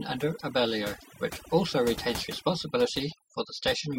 under Abellio, which also retains responsibility for the station